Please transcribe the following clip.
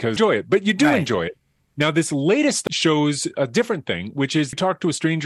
because enjoy it. But you do right. enjoy it. Now, this latest shows a different thing, which is talk to a stranger,